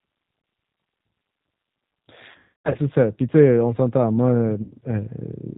Ben ouais, c'est ça. Puis tu sais, on s'entend. Moi, euh, euh,